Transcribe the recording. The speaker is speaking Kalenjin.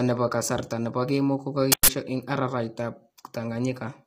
nebo kasartab kemoo kokakiyeshaa en araraytab Tanganyika